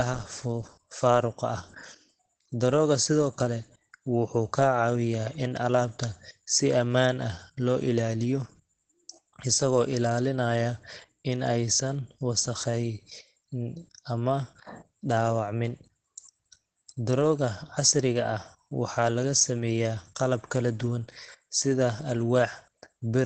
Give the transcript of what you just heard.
faaruqa ah. drawer sidoo kale wuxuu ka caawiyaa in alaabta si ammaan ah loo ilaaliyo, isagoo ilaalinaya in aysan wasakhayn ama dhaawacmin. drawer casriga ah waxaa laga sameeyaa qalab kala duwan sida alwaax, bir,